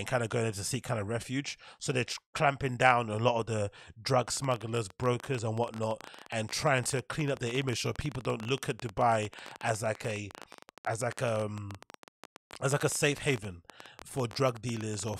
and kind of going there to seek kind of refuge. So they're clamping down on a lot of the drug smugglers, brokers, and whatnot, and trying to clean up their image so people don't look at Dubai as like a as like um as like a safe haven for drug dealers or